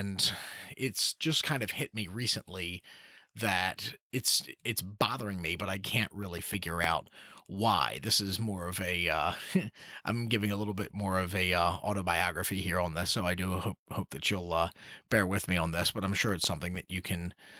it's just kind of hit me recently that it's it's bothering me, but I can't really figure out why. This is more of a uh, I'm giving a little bit more of a uh, autobiography here on this, so I do hope hope that you'll uh, bear with me on this. But I'm sure it's something that you can